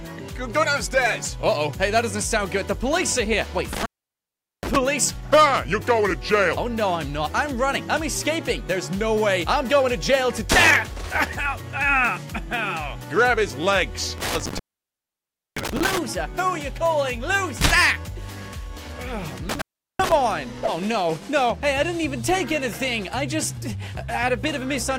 go downstairs. Uh-oh. Hey, that doesn't sound good. The police are here. Wait, police? Ha! You're going to jail. Oh, no, I'm not. I'm running. I'm escaping. There's no way. I'm going to jail to- ah! Grab his legs. Loser? Who are you calling loser? Ah! Oh, on! Oh, no, no. Hey, I didn't even take anything. I just had a bit of a